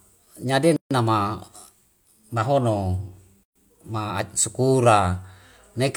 nyade nama mahono ma sukura. Neke